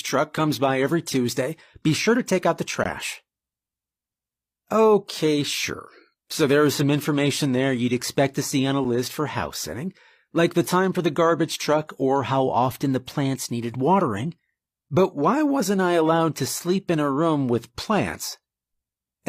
truck comes by every Tuesday. Be sure to take out the trash. Okay, sure. So there is some information there you'd expect to see on a list for house sitting, like the time for the garbage truck or how often the plants needed watering. But why wasn't I allowed to sleep in a room with plants?